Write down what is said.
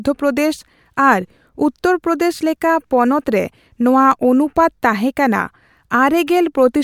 ᱢᱚᱫᱫᱷᱚᱯᱨᱚᱫᱮᱥ ᱟᱨ ᱩᱛᱛᱚᱨᱯᱨᱚᱫᱮᱥ ᱞᱮᱠᱟ ᱯᱚᱱᱛᱚ ᱨᱮ ᱱᱚᱣᱟ ᱚᱱᱩᱯᱟᱛ ᱛᱟᱦᱮᱸ ᱠᱟᱱᱟ ᱙᱐ ᱯᱨᱚᱛᱤᱥᱚᱛᱚ